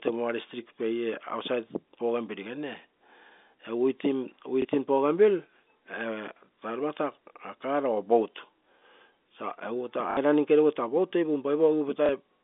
tegere poga gere districk pei, ee outside bougainville gee egu within bougainville, taa lopa ta car or boat egu taa island nke regu taa boat foi punpoipogigu